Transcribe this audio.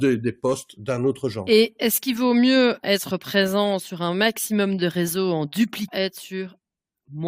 des postes d'un autre genre. Et est-ce qu'il vaut mieux être présent sur un maximum de réseaux en dupliquant être sur